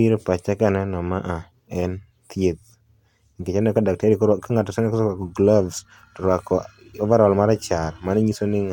biro e pacha kaneno ma a en thieth nikech aneno ka daktari ka ng'ato iseneno korwako gloves to oruako ovarol marachar mano nyiso ni